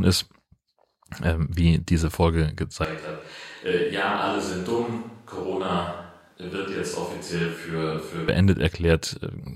ist, ähm, wie diese Folge gezeigt hat. Äh, ja, alle sind dumm. Corona wird jetzt offiziell für, für beendet erklärt. Ähm,